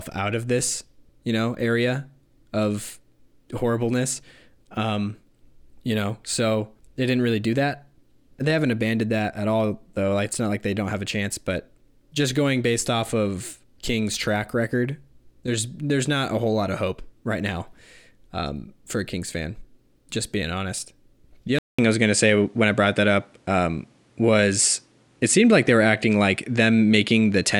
out of this you know, area of horribleness. Um, you know, so they didn't really do that. They haven't abandoned that at all, though. It's not like they don't have a chance, but just going based off of King's track record, there's there's not a whole lot of hope right now um, for a Kings fan. Just being honest. The other thing I was gonna say when I brought that up um, was it seemed like they were acting like them making the 10